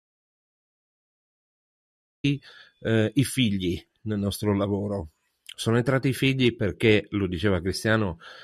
eh, i figli nel nostro lavoro, sono entrati i figli perché, lo diceva Cristiano,